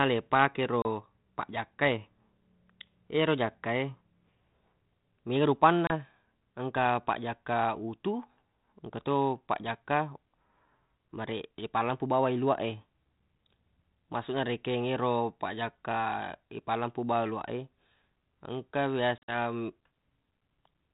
le pake ero pajjakka e ero jakka e mega rupanna engka pajjakka utu engka to pajjakka mare ipallempu bawang iluwa e massuq na rekeng ero pajjakka ipallempu bawang iluwa e engka biasa